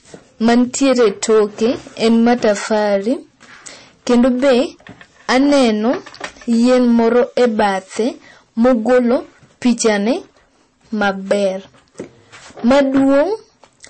mantiere toke en matafari kendo be aneno yien moro e bathe mogolo pichane maber. Maduong'